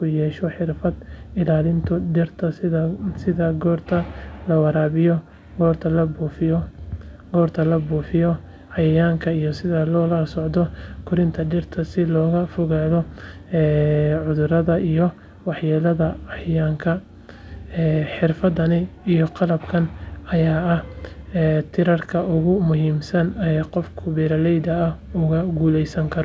yeesho xirfadda ilaalinta dhirta sida goorta la waraabiyo goorta la buufiyo cayayaanka iyo sida loola socdo korriinka dhirta si looga fogaado cudurrada iyo waxyeellada cayayaanka xirfadahan iyo qalabkan ayaa ah tiirarka ugu muhiimsan ee qof beeraley ah uu ku guuleysan karo.